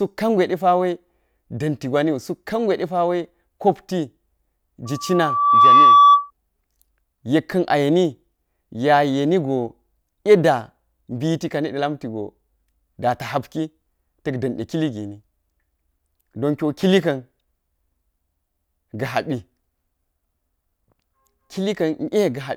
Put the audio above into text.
ka̱ngusai ɗepa̱ wai ɗanti gwani wu, suk kangwai ɗepa̱wa kopti ji jina niwu yekka̱n a yeni ye yenigo aɗa biti ɗe lamtigo da̱ta̱ harki ta̱k ɗanɗe kiligini, don kiwo kilikan ga ha̱pi, kili ka̱n i a ga̱